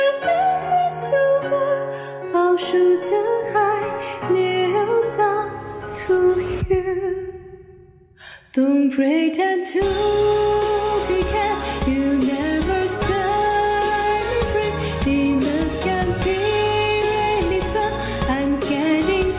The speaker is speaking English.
favorite more How should I kneel down to you Don't pretend to